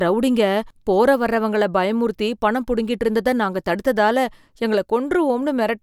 ரௌடிங்க, போற வர்றவங்கள பயமுறுத்தி பணம் புடுங்கிட்டு இருந்தத நாங்க தடுத்ததால, எங்கள கொன்றுவோம்னு